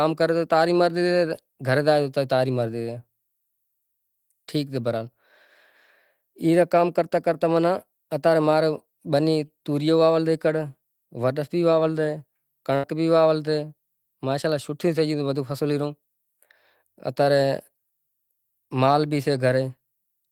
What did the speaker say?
ویندی آہے، دیاری دیاری مطلب ایک کوئی ٹیم ماتھے شری رامچندر ان سیتا ماتا لکشمنڑ بنواس